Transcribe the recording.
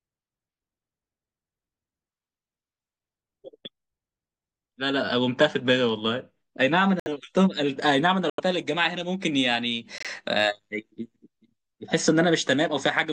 لا لا قومتها في دماغي والله اي نعم انا لو قلتهم اي نعم انا لو قلتها للجماعه هنا ممكن يعني آه، بحس ان انا مش تمام او في حاجه